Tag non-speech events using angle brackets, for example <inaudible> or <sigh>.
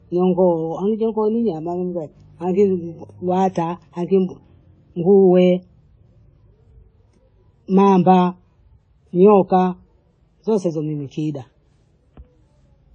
ni ngoo ango tikoli nyama ngue ange <hesitation> wata ange mbwe ngue, mamba, nyoka zose hizo mimi kida